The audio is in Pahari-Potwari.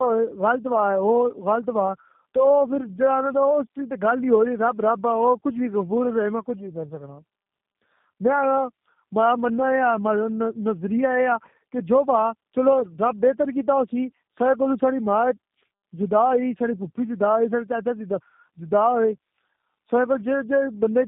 غلط ہوا، او اس دی تے گل ای کوئی ئور زی رب الرحیم ہے، او کج وی کری سکنا، میں آخنا، ماڑا مننا اے کے ماڑا نظریہ اے ئے کے، جو ہووا چلو رب بئتر کیتا ہوسی، ساڑے کولوں ساڑی ماں جدا ہئی ، ساڑی پھپی جدا ہئی ، ساڈے چچا جدا ہوے۔ ساڑے کول جیڑے جیڑے بندے